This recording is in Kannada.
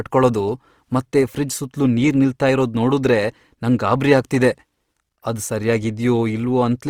ಕಟ್ಕೊಳದು ಮತ್ತೆ ಫ್ರಿಡ್ಜ್ ಸುತ್ಲು ನೀರ್ ನಿಲ್ತಾ ಇರೋದ್ ನೋಡುದ್ರೆ ನಂಗ್ ಗಾಬ್ರಿ ಆಗ್ತಿದೆ, ಅದ್ ಸರ್ಯಾಗ್ ಇದ್ಯೋ ಇಲ್ವೋ ಅಂತ್ಲೇ